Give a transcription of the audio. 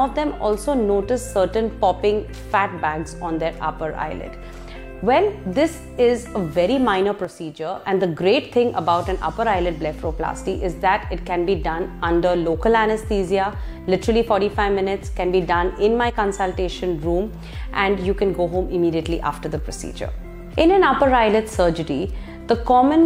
of them also notice certain popping fat bags on their upper eyelid. Well, this is a very minor procedure and the great thing about an upper eyelid blepharoplasty is that it can be done under local anesthesia, literally 45 minutes, can be done in my consultation room and you can go home immediately after the procedure. In an upper eyelid surgery, the common